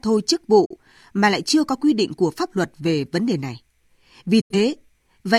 thôi chức vụ mà lại chưa có quy định của pháp luật về vấn đề này. Vì thế,